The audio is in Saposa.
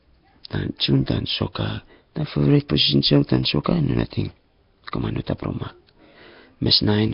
tan tsun tan soca. Tan fo rait posisin tsiau tan soka nyo nating komainy notap rou mak. Mes nainy